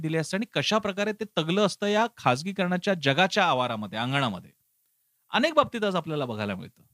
दिली असते आणि कशा प्रकारे ते तगलं असतं या खाजगीकरणाच्या जगाच्या आवारामध्ये अंगणामध्ये अनेक बाबतीत आज आपल्याला बघायला मिळतं